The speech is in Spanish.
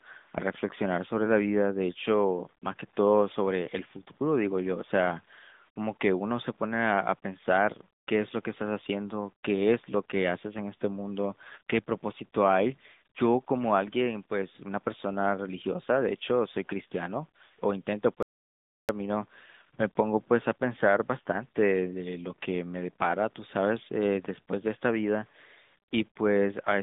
a reflexionar sobre la vida. De hecho, más que todo sobre el futuro, digo yo. O sea, como que uno se pone a, a pensar qué es lo que estás haciendo, qué es lo que haces en este mundo, qué propósito hay. Yo como alguien, pues una persona religiosa, de hecho, soy cristiano o intento pues camino. Me pongo pues a pensar bastante de lo que me depara, tú sabes, eh, después de esta vida. Y pues a